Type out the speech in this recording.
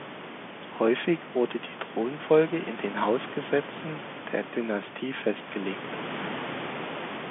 Häufig wurde die Thronfolge in den "Hausgesetzen" der Dynastie festgelegt.